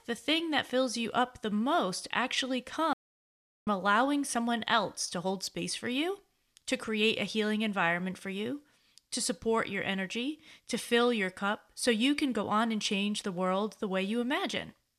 the thing that fills you up the most actually comes allowing someone else to hold space for you, to create a healing environment for you, to support your energy, to fill your cup, so you can go on and change the world the way you imagine?